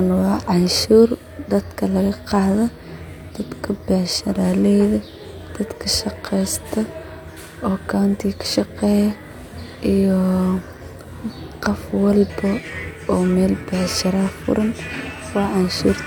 waa canshuur daadka lagadho daadka bacsharaleyda, daadka shageesta oo county ga kashageyo iyo qoof walbo oo meel bacshara aah uu furaan oo canshurta